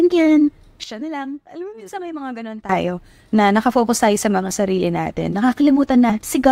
ganyan, siya na lang. Alam mo, sa may mga ganun tayo na nakafocus tayo sa mga sarili natin. Nakakalimutan si God